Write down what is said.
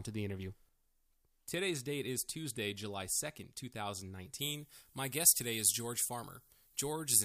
to the interview. Today's date is Tuesday, July 2nd, 2019. My guest today is George Farmer. George is